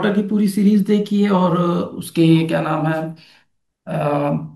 की पूरी सीरीज देखी है और अ, उसके क्या नाम है